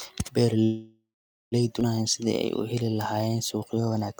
Beeraleydu baranayaan sidii ay u heli lahaayeen suuqyo wanaagsan.